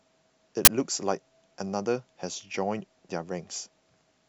it looks like another has joined their ranks